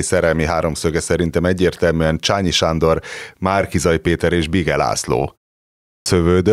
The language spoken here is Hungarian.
szerelmi háromszöge szerintem egyértelműen Csányi Sándor, Márkizaj Péter és Bige László szövődött.